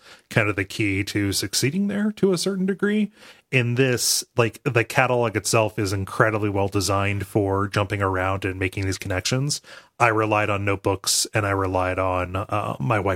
kind of the key to succeeding there to a certain degree in this like the catalog itself is incredibly well designed for jumping around and making these connections i relied on notebooks and i relied on uh, my